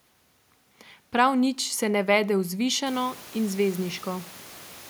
Prav nič se ne vede vzvišeno in zvezdniško.